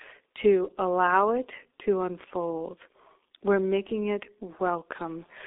to allow it to unfold. We're making it welcome.